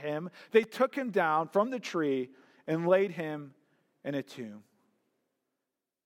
him, they took him down from the tree and laid him in a tomb.